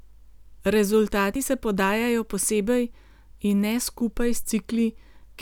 Rezultati se podajajo posebej in ne skupaj s cikli,